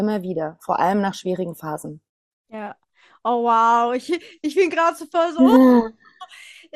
immer wieder, vor allem nach schwierigen Phasen. Ja. Oh wow, ich, ich bin gerade so voll